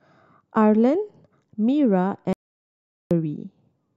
Arland Mira and Malorie